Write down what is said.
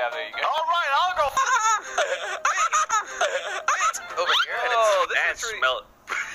Yeah, there you go. All right, I'll go. Over here. Oh, and it's, oh, this and is pretty... smell